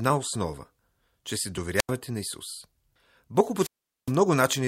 основа – че се доверявате на Исус. Бог много начини